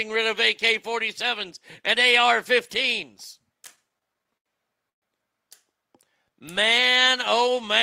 rid of AK 47s and AR 15s. Man, oh man.